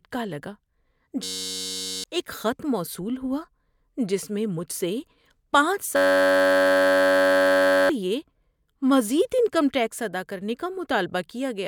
جھٹکا لگا ایک خط موصول ہوا جس میں مجھ سے پانچ سال لیے مزید انکم ٹیکس ادا کرنے کا مطالبہ کیا گیا